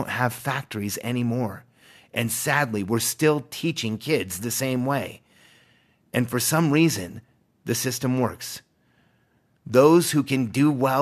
have factories anymore. And sadly, we're still teaching kids the same way. And for some reason, the system works. Those who can do well